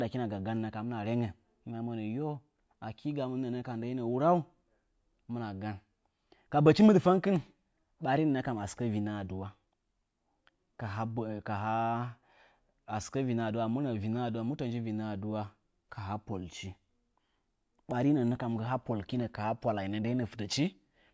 ndakina gaganna kam hɨna rengən, hɨna monə yo, akɨ gamɨn nə'ə ka hdəinə nuran? Hɨn gan. ka bachɨ mɨɗfəngkɨn, ɓarini na kam a sɨkə rinə adua ka ha mu tə nji vinə adua? Ka ha polchi. Barinə nə kam ka hə pwalainə ndəinə fitachi